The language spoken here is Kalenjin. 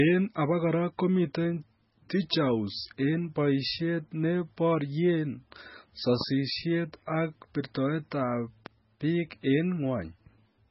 En abakora komiten Tijoux en boishet ne boryen sosiyet ak birtoetab bik en ng'wony.